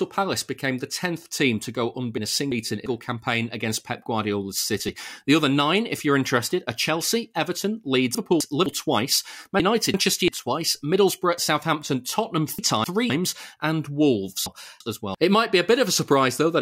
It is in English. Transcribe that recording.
Palace became the 10th team to go unbeaten in a single campaign against Pep Guardiola's City. The other nine, if you're interested, are Chelsea, Everton, Leeds, Liverpool twice, Manchester United twice, Middlesbrough, Southampton, Tottenham three times, and Wolves as well. It might be a bit of a surprise, though, that